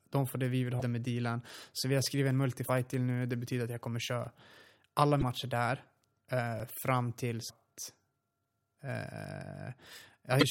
de får det vi vill ha, med dealen. Så vi har skrivit en multifight till nu, det betyder att jag kommer köra alla matcher där fram tills